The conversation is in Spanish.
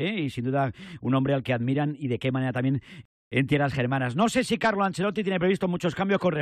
¿eh? y sin duda un hombre al que admiran y de qué manera también en tierras germanas. No sé si Carlo Ancelotti tiene previsto muchos cambios con